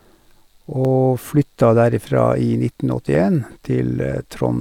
Og flytta derifra i nitten åttien, til